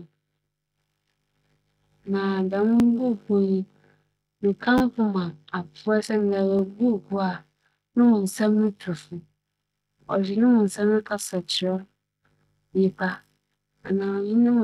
bɛkenkan nye buukuu a ne dzin dze Asɛm Pa Yɛtsia. Dɛm buukuu yi obi a ͻkyerɛwee no wͻfrɛ no Isaaͻ Kofi Nimo a ofi Ghana a nna